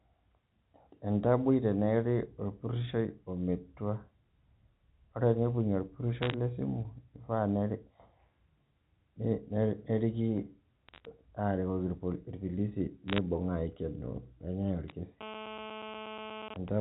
entaboi teneri orpurishoi ometua ,ore pee ibung'i orpurishoi lesimu mpaka neeri neri arikoki il polisi mibung'a aikenoo, pee enyai orkesi entaboi